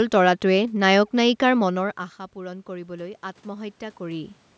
তৰাটোৱে নায়ক নায়িকাৰ মনৰ আশা পূৰণ কৰিবলৈ আত্মহত্যা কৰি